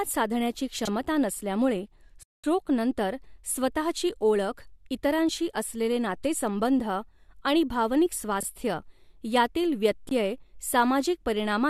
साधण्याची क्षमता नसल्यामुळे स्ट्रोक नंतर स्वतहाची ओळख, इतरांशी असलेले नातेसंबंध आणि भावनिक स्वास्थ्य यांतील व्यत्यय सामाजिक परिणामांना